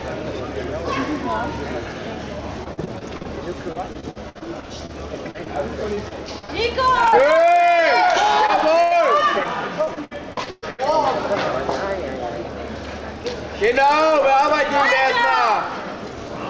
Nico! Yeah! Yeah, boy! Yeah. Que não, vai, vai